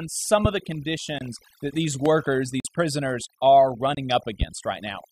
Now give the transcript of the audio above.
some of the conditions that these workers, these prisoners, are running up against right now